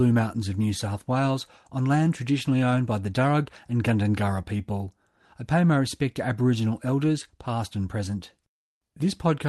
Blue Mountains of New South Wales on land traditionally owned by the Darug and Gundungurra people. I pay my respect to Aboriginal elders, past and present. This podcast